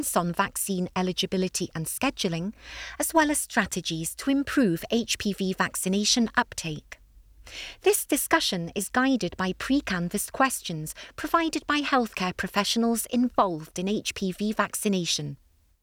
on vaccine eligibility and scheduling, as well as strategies to improve HPV vaccination uptake. This discussion is guided by pre canvassed questions provided by healthcare professionals involved in HPV vaccination.